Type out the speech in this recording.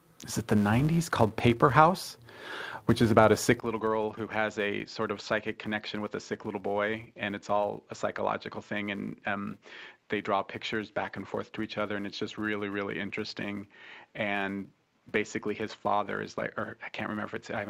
is it the 90s called Paperhouse, which is about a sick little girl who has a sort of psychic connection with a sick little boy, and it's all a psychological thing. And um, they draw pictures back and forth to each other, and it's just really, really interesting. And basically, his father is like, or I can't remember if it's I haven't seen in